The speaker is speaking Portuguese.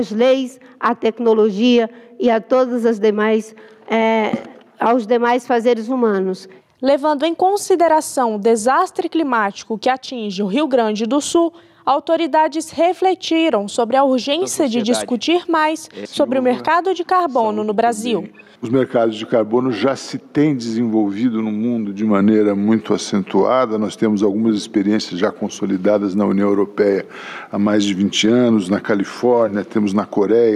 leis, à tecnologia e a todas as demais, é, aos demais fazeres humanos levando em consideração o desastre climático que atinge o Rio Grande do Sul, autoridades refletiram sobre a urgência de discutir mais é, sobre o mercado de carbono no Brasil. Os mercados de carbono já se têm desenvolvido no mundo de maneira muito acentuada. Nós temos algumas experiências já consolidadas na União Europeia há mais de 20 anos, na Califórnia, temos na Coreia,